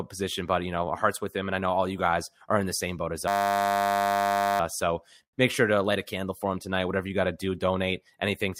position, but, you know, our heart's with him. And I know all you guys are in the same boat as us. So make sure to light a candle for him tonight. Whatever you got to do, donate anything